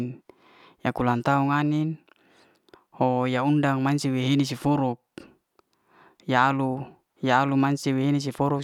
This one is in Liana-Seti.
ya kolan taun ai'nin hoya undang mancine hini si furuk ya'alu, ya'alu mencine si furuk